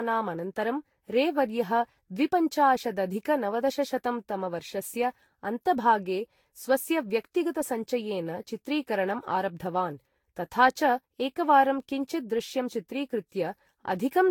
अनन्तरं, रे वर्यः द्विपञ्चाशदधिक नवदशशतं तमवर्षस्य अन्तभागे स्वस्य व्यक्तिगतसञ्चयेन चित्रीकरणम् आरब्धवान्, तथा च एकवारं किञ्चित् दृश्यं चित्रीकृत्य अधिकं